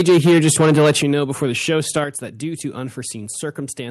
AJ here. Just wanted to let you know before the show starts that due to unforeseen circumstances,